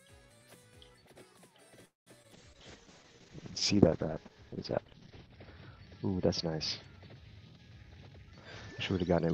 see that bat? What is that? Ooh, that's nice. I should have gotten it